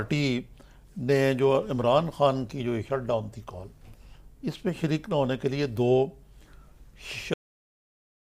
party ने जो इमरान खान की जो शट डाउन थी कॉल इसमें शरीक न होने के लिए दो शरात